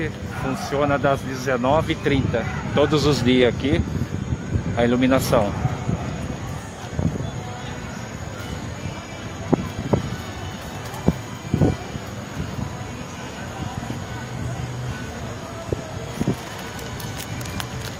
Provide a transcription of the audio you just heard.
funciona das 19h30, todos os dias aqui, a iluminação.